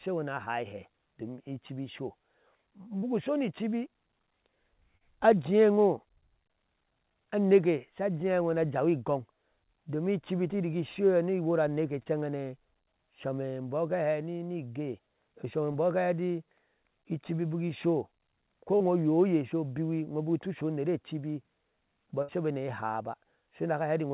na haihe domi kibi iso buku soni cibi ajeawo aneke shajae wo najawi igon domin icibi ti rigi soyo ni worane ke cn hane shemembop kahe ni ni egae, sowembo kaheti icibi bikiso, kowo uyeye so biwi, wo bukutu so unere cibi bɔ shabɔ nehaa ba, she daka hati wo